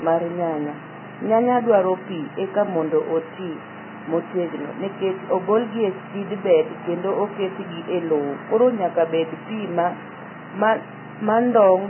mar nyanya. Nyanya dwaro pii eka mondo otii motegno nekech ogolgi e seedbed kendo oketgi e loo koro nyaka bed pii mandong'